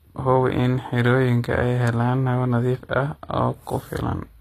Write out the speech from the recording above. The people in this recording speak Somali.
Hubi in xirooyinka ay helaan hawo nadiif ah oo ku filan.